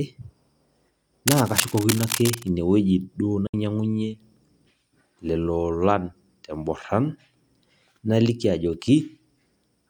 naa kashukokino ake ine wueji duo nainyiangunyie lelo olan te mboran , naliki ajoki